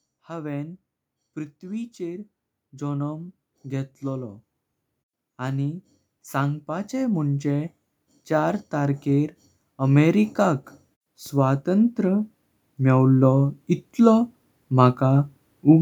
हांव पृथ्विचेर जणम घेतलोळो। आनी सांगपाचे मोंचे चार तारकेर अमेरिका स्वतंत्र मेवलो इतलो माका